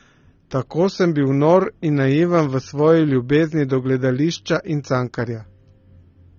Tako sem bil nor in naiven v svoji ljubezni do gledališča in Cankarja!